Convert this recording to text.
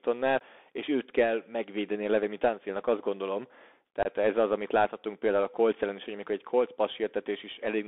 Houstonnál, és őt kell megvédeni a Levemi Táncilnak, azt gondolom. Tehát ez az, amit láthatunk például a Colts ellen is, hogy amikor egy Colts passértetés is elég